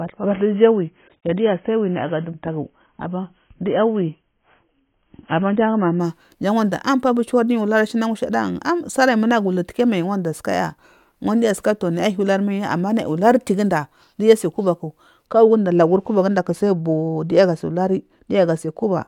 papatu dija awi jan duya sai wi naya gadowu togun aban doya a wi a ban ja mama jan wanda am pabuwu ciwar dusi aluri ashiya mushadaa pabuwu ciwar ayi muna gu gal u tikeyi mai wanda a sukaya wanuya asukari naya a hiya luri mai amma haya tiguda dija asikubaku kawu guda buwuwo duya gaasi lusi dija akuba.